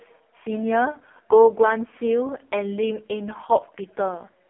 Senior Goh Guan Siew and Lim Eng Hock Peter